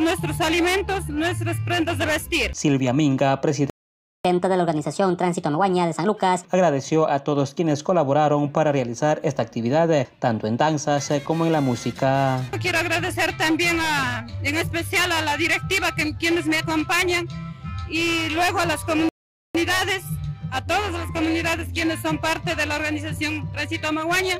nuestros alimentos, nuestras prendas de vestir. Silvia Minga, presidenta de la organización Tránsito Amaguaña de San Lucas, agradeció a todos quienes colaboraron para realizar esta actividad, eh, tanto en danzas eh, como en la música. Quiero agradecer también en especial a la directiva que quienes me acompañan y luego a las comunidades, a todas las comunidades quienes son parte de la organización Tránsito Amaguaña.